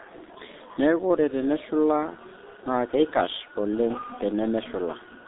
Neeku ore teneshula naa keikash alang tenemeshula.